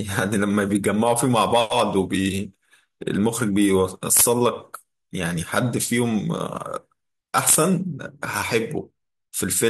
يعني لما بيتجمعوا فيه مع بعض وبي المخرج بيوصل لك يعني حد فيهم احسن هحبه في الفيلم